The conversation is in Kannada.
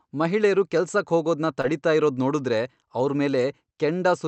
ಮಹಿಳೇರು ಕೆಲ್ಸಕ್ ಹೋಗೋದ್ನ ತಡೀತಾ ಇರೋದ್ ನೋಡುದ್ರೆ ಅವ್ರ್ ಮೇಲೆ ಕೆಂಡ